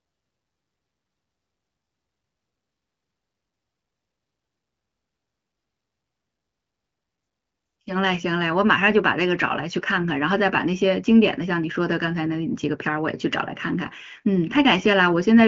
行嘞行嘞，我马上就把这个找来去看看，然后再把那些经典的像你说的刚才那几个片儿我也去找来看看，嗯，太感谢了，我现在